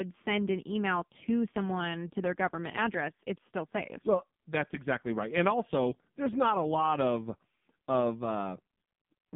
send an email to someone to their government address, it's still saved. Well, that's exactly right. And also, there's not a lot of of uh